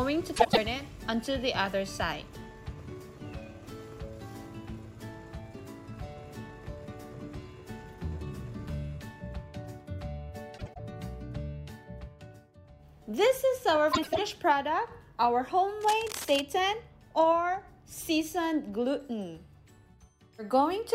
going to turn it onto the other side. This is our finished product, our homemade seitan or seasoned gluten. We're going to